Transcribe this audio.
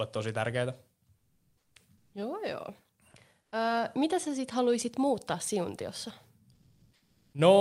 tosi tärkeää. Joo, joo. Öö, mitä sä sitten haluaisit muuttaa Siuntiossa? No,